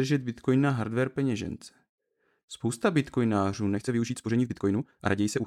nedržet bitcoin na hardware peněžence. Spousta bitcoinářů nechce využít spoření v bitcoinu a raději se